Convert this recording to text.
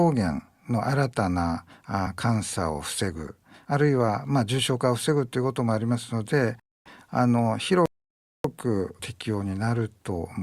抗原の新たな感作を防ぐあるいは、まあ、重症化を防ぐということもありますのであの広く適用になると思